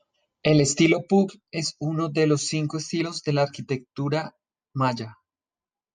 El estilo "Puuc" es uno de los cinco estilos de la arquitectura maya.